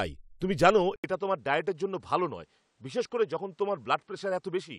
চাই! তুমি জানো এটা তোমার ডায়েটের জন্য ভালো নয়, বিশেষ করে যখন তোমার ব্লাড প্রেশার এত বেশি।